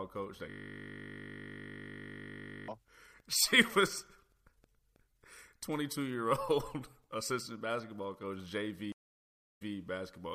coach that she was twenty-two year old assistant basketball coach, JV basketball